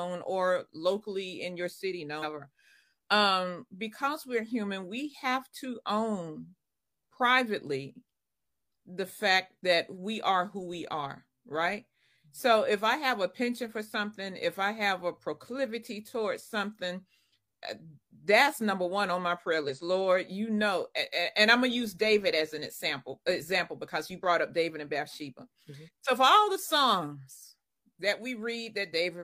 known or locally in your city known whatever, um, because we're human, we have to own privately the fact that we are who we are, right? So if I have a penchant for something, if I have a proclivity towards something, uh, that's number one on my prayer list. Lord, you know, and I'm gonna use David as an example, example because you brought up David and Bathsheba. Mm-hmm. So for all the songs that we read that David